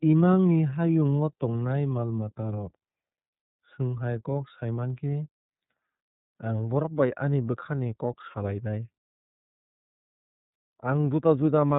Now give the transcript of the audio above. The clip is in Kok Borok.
Imang ni hayung o tongnai mal mata rok chwng hai kok saiman khe ang bohrok bai ani bwkha ni kok salainai. Ang juda juda mal